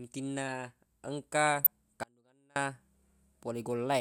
Intinna engka kandunganna pole golla